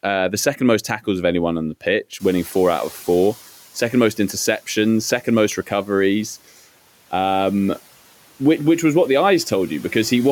uh, the second most tackles of anyone on the pitch, winning four out of four, second most interceptions, second most recoveries. Um, which, which was what the eyes told you because he